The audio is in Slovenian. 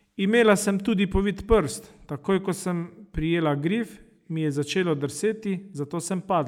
Imela sem tudi povit prst, takoj ko sem prijela grif mi je začelo drseti, zato sem